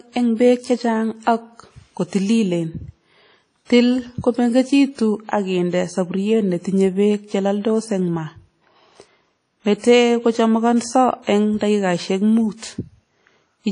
ono koroi